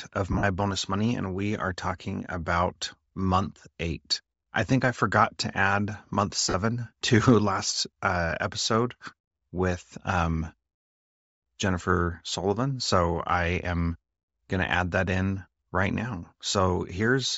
of My Bonus Money, and we are talking about month eight. I think I forgot to add month seven to last uh, episode with um, Jennifer Sullivan. So I am going to add that in right now. So here's